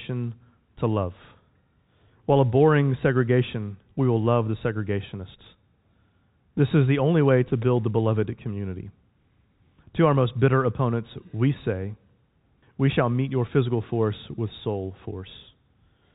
to love. While abhorring segregation, we will love the segregationists. This is the only way to build the beloved community. To our most bitter opponents, we say, we shall meet your physical force with soul force.